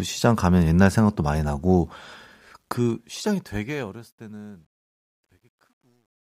시장 가면 옛날 생각도 많이 나고 그 시장이 되게 어렸을 때는 되게 크고